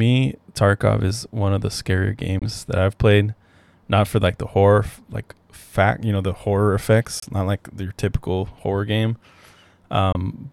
me, Tarkov is one of the scarier games that I've played not for like the horror like fact you know the horror effects not like your typical horror game um,